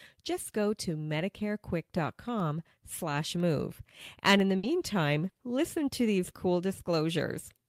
just go to medicarequick.com slash move. And in the meantime, listen to these cool disclosures.